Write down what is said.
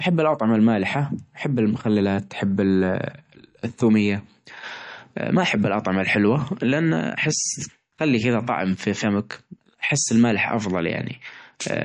أحب السفر في الليل أحب السفر بالسيارة صراحة أفضل، چربت السفر بالقطار ما چربت بالدراچة، لكن بالسيارة أفضل شي